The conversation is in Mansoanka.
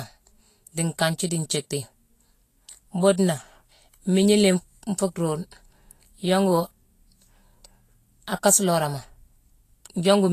dii nkanthi, dii nthiéckti. Buudena, miigna la nfuu ruune yongu a kaasulorama, jongu